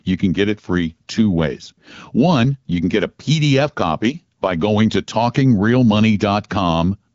you can get it free two ways. One, you can get a PDF copy by going to talkingrealmoney.com